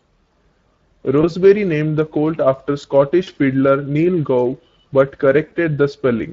Rosebery named the colt after the Scottish fiddler Niel Gow but "corrected" the spelling.